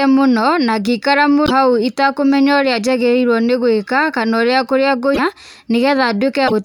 mũno na ngĩikara mũno hau itakũmenya ũrĩa njagĩrĩirwo nĩ gwĩka kana ũrĩa kũrĩa ngũhihinya nĩ getha nduĩke